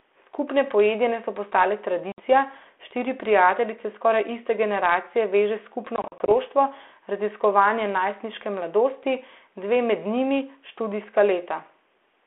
Skupne pojedine so postale tradicija, štiri prijateljice skoraj iste generacije veže skupno otroštvo, raziskovanje najstniške mladosti, dve med njimi študijska leta.